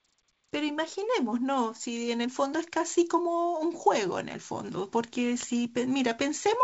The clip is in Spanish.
pero imaginemos, no, si en el fondo es casi como un juego en el fondo, porque si, pe- mira, pensemos